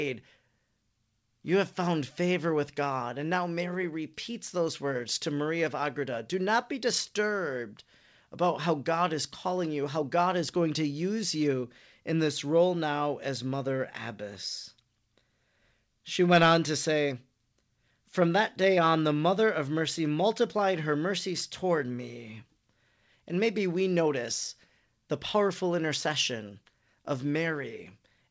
You have found favor with God. And now Mary repeats those words to Maria of Agreda Do not be disturbed about how God is calling you, how God is going to use you in this role now as Mother Abbess. She went on to say, from that day on, the Mother of Mercy multiplied her mercies toward me. And maybe we notice the powerful intercession of Mary